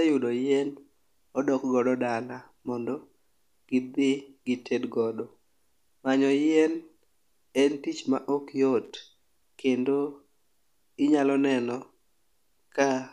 oseyudo yien odok godo dala mondo gidhi gited godo. Manyo een en tich ma ok yot kendo inyalo neno ka